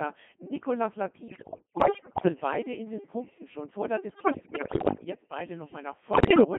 Nicolas Latifi und George Russell, beide in den Punkten schon vor der Disqualifikation, jetzt beide nochmal nach vorne gerutscht.